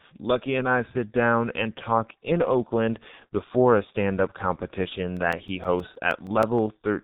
Lucky and I sit down and talk in Oakland before a stand up competition that he hosts at Level